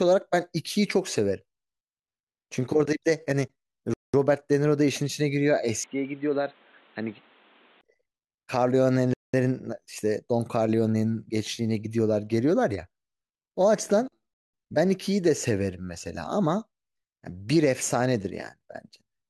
olarak ben ikiyi çok severim. Çünkü orada bir de hani Robert De Niro da işin içine giriyor. Eskiye gidiyorlar. Hani Corleone'lerin işte Don Corleone'nin gençliğine gidiyorlar, geliyorlar ya. O açıdan ben ikiyi de severim mesela ama Yani bir efsanedir yani bence.